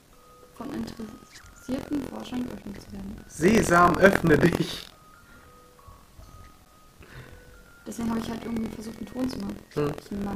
von interessierten Forschern geöffnet zu werden. Sesam, öffne dich! Deswegen habe ich halt irgendwie versucht, einen Ton zu machen. Hm. Ich nehme